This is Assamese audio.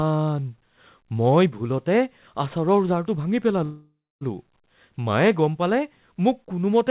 মই ভুলতে আচাৰৰ জাৰটো ভাঙি পেলালোঁ। মায়ে গম পালে মোক কোনোমতে